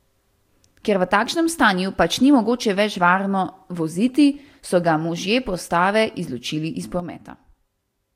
Ker v takšnem stanju pač ni mogoče več varno voziti, so ga možje postave izločili iz prometa.